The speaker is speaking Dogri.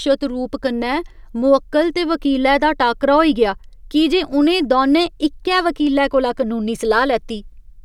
रूप कन्नै, मुवक्कल ते वकीलै दा टाकरा होई गेआ की जे उ'नें दौनें इक्कै वकीलै कोला कनूनी सलाह् लैती।